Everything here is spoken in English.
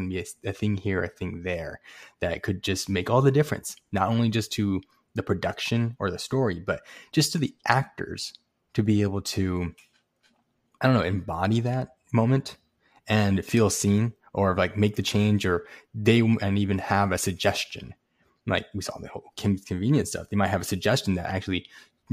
going to be a, a thing here a thing there that could just make all the difference not only just to the production or the story but just to the actors to be able to I don't know, embody that moment and feel seen or like make the change or they and even have a suggestion. Like we saw the whole Kim's convenience stuff. They might have a suggestion that actually